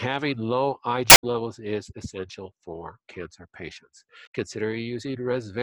Having low IGF-1 levels is essential for cancer patients. Consider using resveratrol.